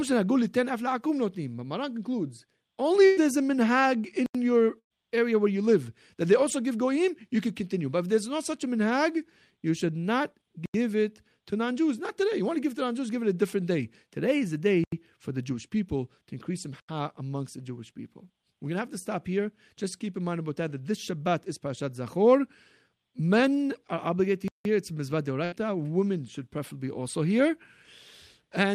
concludes, only if there's a minhag in your area where you live that they also give goyim, you can continue. But if there's not such a minhag, you should not give it to non Jews. Not today. You want to give to non Jews, give it a different day. Today is the day for the Jewish people to increase Simcha amongst the Jewish people. We're going to have to stop here. Just keep in mind about that, that this Shabbat is Parashat Zachor. Men are obligated here. It's Mizvah Deoraita. Women should preferably also here. And